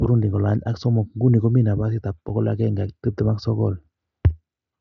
Burundi kolany ak somok nguni komi napasit ap 129